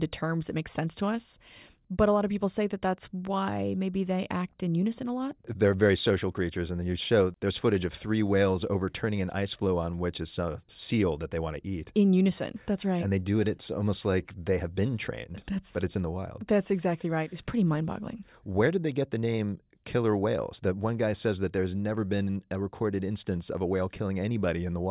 terms that make sense to us but a lot of people say that that's why maybe they act in unison a lot. They're very social creatures, and then you show there's footage of three whales overturning an ice floe on which is a seal that they want to eat in unison. That's right. And they do it. It's almost like they have been trained. That's but it's in the wild. That's exactly right. It's pretty mind-boggling. Where did they get the name killer whales. That one guy says that there's never been a recorded instance of a whale killing anybody in the